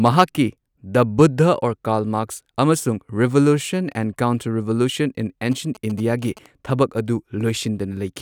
ꯃꯍꯥꯛꯀꯤ the Buddha Buddha or Karl Marx ꯑꯃꯁꯨꯡ revolution and counter revolution in ancient India ꯒꯤ ꯊꯕꯛ ꯑꯗꯨ ꯂꯣꯢꯁꯤꯟꯗꯅ ꯂꯩꯈꯤ꯫